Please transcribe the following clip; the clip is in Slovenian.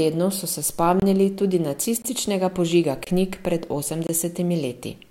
tednu so se spomnili tudi nacističnega požiga knjig pred osemdesetimi leti.